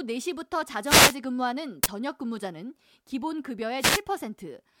4시부터 자정까지 근무하는 저녁 근무자는 기본 급여의 7%,